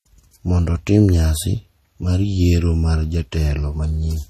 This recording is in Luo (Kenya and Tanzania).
Mondo otim nyasi mar yiero mar jatelo manyien.